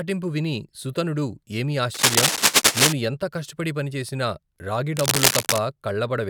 చాటింపు విని సుతనుడు ఏమి ఆశ్చర్యం, నేను ఎంత కష్టపడి పని చేసినా, రాగి డబ్బులు తప్ప కళ్ళబడవే,